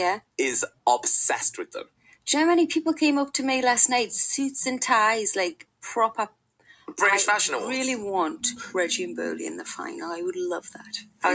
yeah, is obsessed with them. Do you know how many people came up to me last night, suits and ties, like proper British I Fashion Awards. really want Reggie and Bollie in the final. I would love that. I